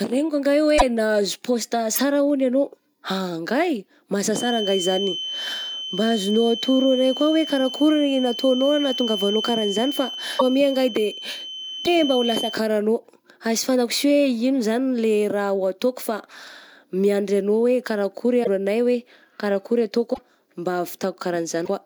Regniko angay hoe nahazo posta sarasara hono anao, angahy! Mahasasara angay izany, mba azonao hatoro anay koa hoe karakory nataonao nahatongavanao karan'izany fa tô my angay de te mba ho lasa kara anao, fa sy fantako sy hoe ino mo zany le raha ho ataoko fa miandry anao hoe karakory hagnoro anay hoe karakory ataoko ah mba hahavitako karaha an'izany koa?